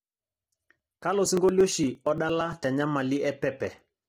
kalo singolio oshi odala tenyamali epepe